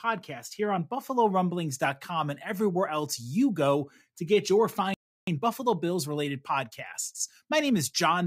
podcast here on BuffaloRumblings.com and everywhere else you go to get your fine Buffalo Bills related podcasts. My name is John